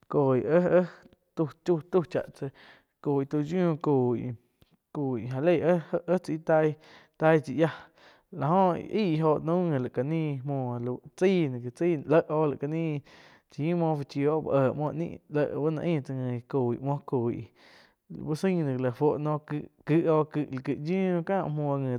coih hé-hé tau cháh tsáh coih tau yiuh coi, coi já lei éh tsáh íh taíh, taíh chai yiah la óh aig ih jo naum nji la ka ni muoh lau chaín léh óh lá ka nih chim muo fu chí oh uh éh muoh nih léh ba noh ain tsá nji coih mo, uh sain no wi la fuo ki oh ki yiu ka muo muoh jo nji